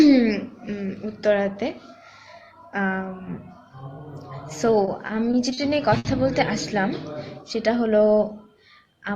উত্তরাতে so um, আমি যেটা নিয়ে কথা বলতে আসলাম সেটা হলো